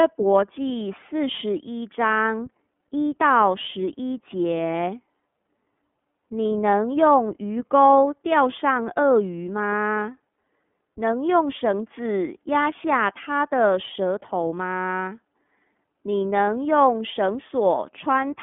伯记四十一章一到十一节，你能用鱼钩钓上鳄鱼吗？能用绳子压下它的舌头吗？你能用绳索穿